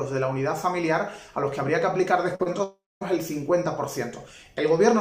de la unidad familiar a los que habría que aplicar descuentos menos el 50%. El gobierno